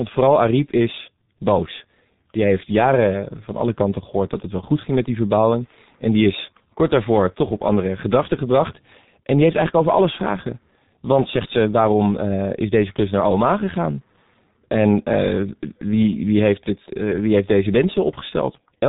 want vooral Ariep is boos. Die heeft jaren van alle kanten gehoord dat het wel goed ging met die verbouwing. En die is kort daarvoor toch op andere gedachten gebracht. En die heeft eigenlijk over alles vragen. Want zegt ze, waarom eh, is deze klus naar OMA gegaan? En eh, wie, wie, heeft dit, wie heeft deze wensen opgesteld?